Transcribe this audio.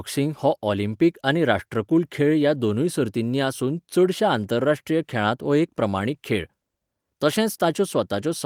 Boxing हो Olympic आनी राष्ट्रकुल खेळ ह्या दोनूय सर्तींनी आसून चडशा आंतरराष्ट्रीय खेळांत हो एक प्रमाणीत खेळ. तशेंच ताच्यो स्वताच्यो